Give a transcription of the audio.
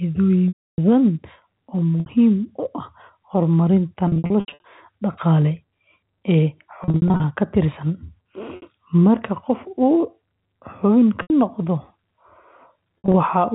faa’iidooyin badan oo muhiim u ah horumarinta nolosha dhaqaale ee xubnaha ka tirsan. Marka qof uu xubin ka noqdo, waxa